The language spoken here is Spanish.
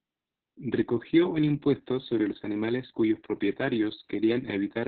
Recogió un impuesto sobre los animales cuyos propietarios querían evitar